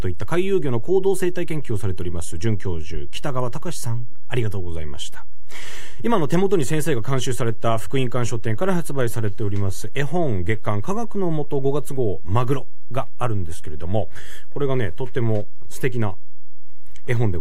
といった回遊魚の行動生態研究をされております准教授北川隆さんありがとうございました今の手元に先生が監修された福音館書店から発売されております絵本月刊科学のもと5月号マグロがあるんですけれどもこれがねとっても素敵な絵本で